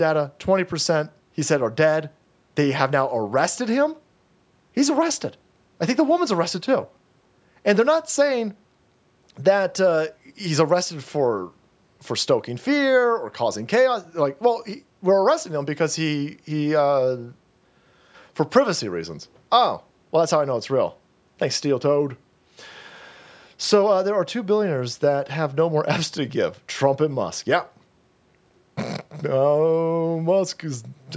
data. 20% he said are dead. They have now arrested him. He's arrested. I think the woman's arrested too. And they're not saying that uh, he's arrested for for stoking fear or causing chaos. Like, well, he, we're arresting him because he he uh, for privacy reasons. Oh, well, that's how I know it's real. Thanks, Steel Toad. So uh, there are two billionaires that have no more F's to give: Trump and Musk. Yeah. oh, Musk is